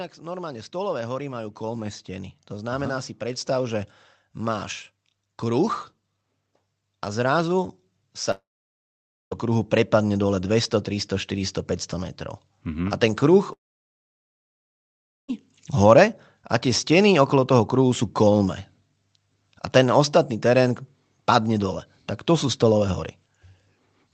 inak normálne stolové hory majú kolme steny. To znamená Aha. si predstav, že máš kruh a zrazu sa kruhu prepadne dole 200, 300, 400, 500 metrov. Mhm. A ten kruh hore a tie steny okolo toho kruhu sú kolme. A ten ostatný terén padne dole. Tak to sú stolové hory.